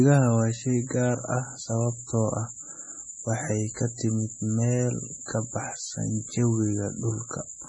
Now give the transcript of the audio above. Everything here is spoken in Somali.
Xidigaha waa shay gaar ah sababtoo ah waxay ka timid meel ka baxsan jawiga dhulka.